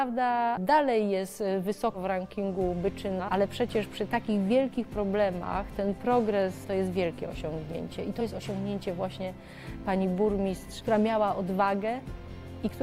prawda, dalej jest wysoko w rankingu Byczyna, ale przecież przy takich wielkich problemach ten progres to jest wielkie osiągnięcie. I to jest osiągnięcie właśnie pani burmistrz, która miała odwagę i która